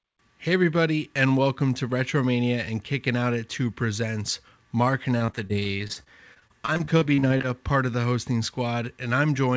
Hey, everybody, and welcome to Retromania and Kicking Out at Two Presents Marking Out the Days. I'm Kobe Nida, part of the hosting squad, and I'm joined